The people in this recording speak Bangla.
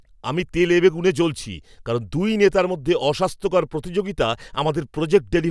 আমি তেলেবেগুনে জ্বলছি কারণ দুই নেতার মধ্যে অস্বাস্থ্যকর প্রতিযোগিতা আমাদের প্রোজেক্ট